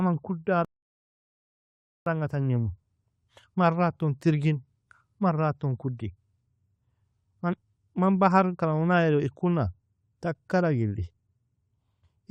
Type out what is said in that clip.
aman kudaranga tagnimu, maratun tirgin, maratun kudi, man bahar ka nalwna irkuna? Takalag ili.